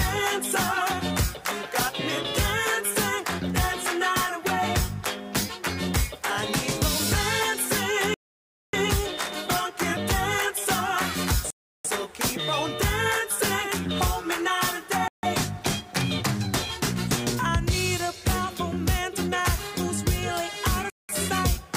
dancer. You got me